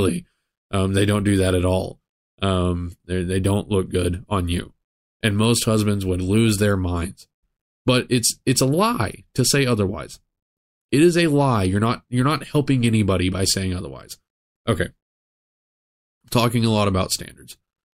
Um, they don't do that at all. Um, they they don't look good on you." And most husbands would lose their minds. But it's it's a lie to say otherwise. It is a lie. You're not you're not helping anybody by saying otherwise. Okay. Talking a lot about standards.